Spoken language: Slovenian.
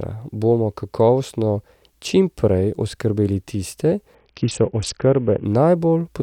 bomo kakovostno čim prej oskrbeli tiste, ki so oskrbe najbolj